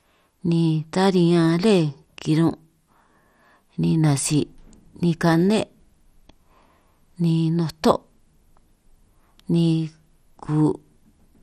ta riñan le kirun', ni nasi' ni kane' ni nuto' ni ku'